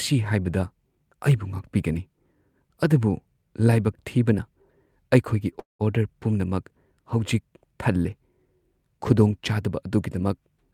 ꯍꯥꯏꯕꯗ ꯑꯩꯕꯨ ꯉꯥꯛꯄꯤꯒꯅꯤ, ꯑꯗꯨꯕꯨ ꯂꯥꯏꯕꯛ ꯊꯤꯕꯅ, ꯑꯩꯈꯣꯏꯒꯤ ꯑꯣꯔꯗꯔ ꯄꯨꯝꯅꯃꯛ ꯍꯧꯖꯤꯛ ꯊꯜꯂꯦ ꯫ ꯈꯨꯗꯣꯡꯆꯥꯗꯕ ꯑꯗꯨꯒꯤꯗꯃꯛ